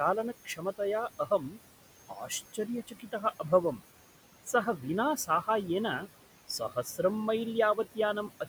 चालनक्षमतया अहम् आश्चर्यचकितः अभवम्, सः विना साहाय्येन सहस्रं मैल् यावत् यानम्